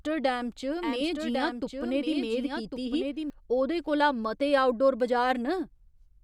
Amsterdam च में जि'यां तुप्पने दी मेद कीती ही, ओह्दे कोला मते आउटडोर बजार न।